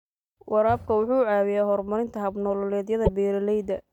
Waraabka wuxuu caawiyaa horumarinta hab-nololeedyada beeralayda.